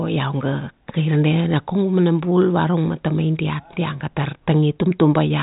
iau ga kairene, kaugu mana bul varung ma tamai diat dia ga tar tangi tumtuba